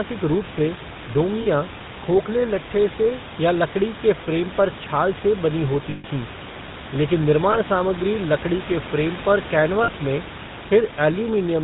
रूप से, डोंगियाँ खोखले लट्ठे से या लकड़ी के फ़्रेम पर छाल से बनी होती थीं, लेकिन निर्माण सामग्री लकड़ी के फ्रेम पर कैनवास में, फिर एल्यूमीनियम